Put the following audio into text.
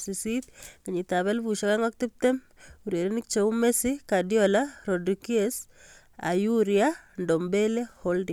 30.08.2020: Messi, Guardiola, Rodriguez, Aurier, Ndombele , Holding.